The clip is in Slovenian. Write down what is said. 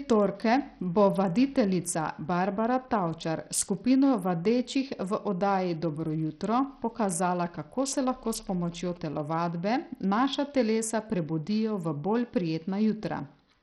torke bo vaditeljica Barbara Tavčar s skupino vadečih v oddaji Dobro jutro pokazala, kako se lahko s pomočjo telovadbe naša telesa prebudijo v bolj prijetna jutra.